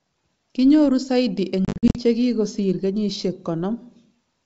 kinyoru saidi eng piig jigigosir kenyishek konom